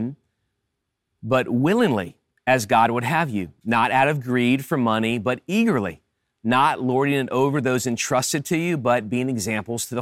but willingly as God would have you, not out of greed for money, but eagerly, not lording it over those entrusted to you, but being examples to the